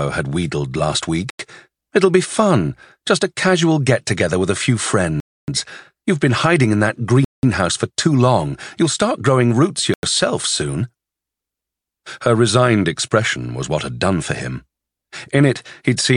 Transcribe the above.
had wheedled last week. It'll be fun, just a casual get together with a few friends. You've been hiding in that greenhouse for too long. You'll start growing roots yourself soon. Her resigned expression was what had done for him. In it, he'd seen